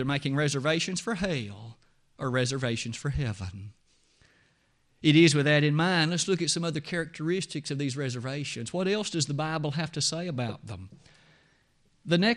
making reservations for hell or reservations for heaven. It is with that in mind, let's look at some other characteristics of these reservations. What else does the Bible have to say about them? The next